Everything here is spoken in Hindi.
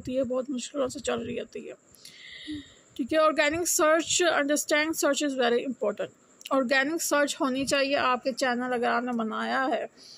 होती है बहुत मुश्किलों से चल रही होती है ठीक है organic search understand search is very important organic search होनी चाहिए आपके चैनल अगर आपने बनाया है